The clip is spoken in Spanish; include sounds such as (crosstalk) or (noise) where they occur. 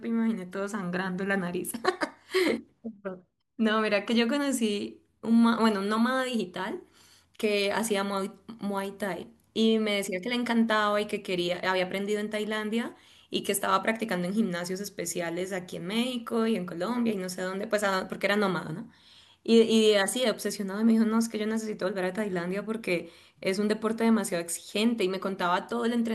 me imaginé todo sangrando la nariz. (laughs) No, mira que yo conocí un, ma- bueno, un nómada digital que hacía Muay, Muay Thai y me decía que le encantaba y que quería, había aprendido en Tailandia y que estaba practicando en gimnasios especiales aquí en México y en Colombia y no sé dónde, pues ah, porque era nómada, ¿no? Y, y así, de obsesionado, me dijo, no, es que yo necesito volver a Tailandia porque es un deporte demasiado exigente. Y me contaba todo el